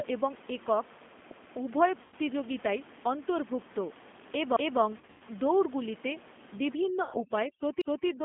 এবং একক উভয় প্রতিযোগিতাই অন্তর্ভুক্ত এবং দৌড়গুলিতে বিভিন্ন উপায়ে প্রতিদ্বন্দ্বিতা করা